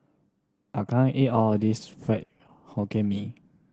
I can't eat all of this Fried Hokkien Mee